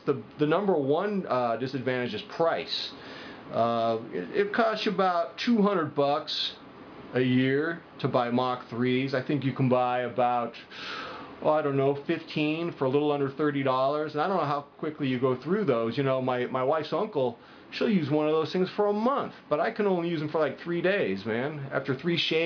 the, the number one uh, disadvantage is price. Uh, it, it, costs you about 200 bucks a year to buy Mach 3s. I think you can buy about, oh, I don't know, 15 for a little under $30. And I don't know how quickly you go through those. You know, my, my wife's uncle, she'll use one of those things for a month. But I can only use them for like three days, man. After three